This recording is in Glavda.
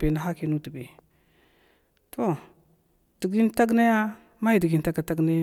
to digi intagnaya mai digi intagatagnai